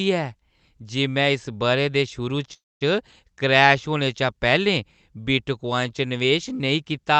ऐ जे में इस बʼरे दे शुरू च क्रैश होने शा पैह्‌लें बिटक्वाइन च नवेश नेईं कीता